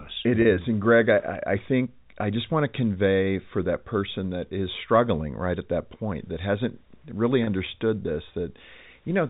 news. It is. And Greg, I, I think I just want to convey for that person that is struggling right at that point, that hasn't really understood this, that you know